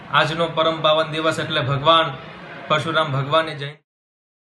આજનો પરમ પાવન દિવસ એટલે ભગવાન પરશુરામ ભગવાનની જયંતિ છે ત્યારે